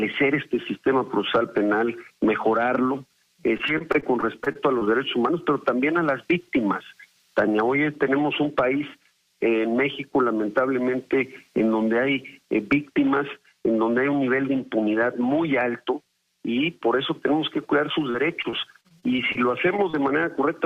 este sistema procesal penal, mejorarlo, siempre con respecto a los derechos humanos, pero también a las víctimas. Tania, hoy tenemos un país en México lamentablemente en donde hay víctimas en donde hay un nivel de impunidad muy alto y por eso tenemos que cuidar sus derechos. Y si lo hacemos de manera correcta,